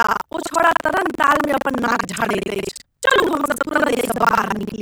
ओ छौंड़ा तरणतालमे अपन नाक झाड़ैत अछि। चलू हम सभ तुरन्त एहिसँ बाहर निकली।